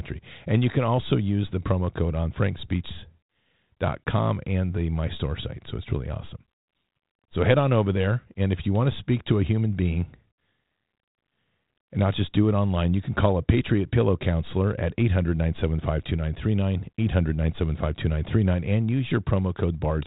And you can also use the promo code on frankspeech.com and the My Store site. So it's really awesome. So head on over there. And if you want to speak to a human being, and not just do it online. You can call a Patriot Pillow Counselor at 800 975 2939, 800 975 2939, and use your promo code BARDS,